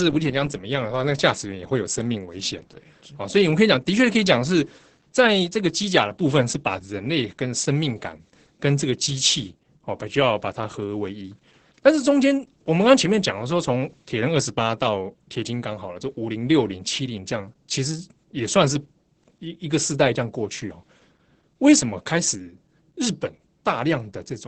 吴险江怎么样的话，那个驾驶员也会有生命危险。对，啊，所以我们可以讲，的确可以讲是在这个机甲的部分是把人类跟生命感跟这个机器哦，把就要把它合为一。但是中间我们刚前面讲的说，从铁人二十八到铁金刚好了，就五零六零七零这样，其实也算是一一个世代这样过去哦。为什么开始日本大量的这种